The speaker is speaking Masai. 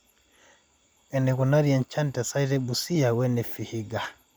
enikunari enchan te site Busia we ne Vihiga